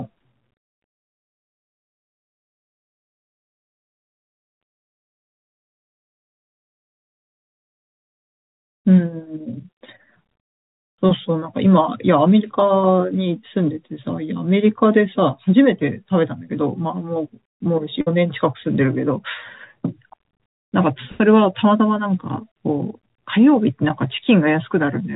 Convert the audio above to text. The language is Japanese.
うん。そうそう、なんか今、いや、アメリカに住んでてさ、いや、アメリカでさ、初めて食べたんだけど、まあもう、もう4年近く住んでるけど、なんかそれはたまたまなんか、こう、火曜日ってなんかチキンが安くなるんだ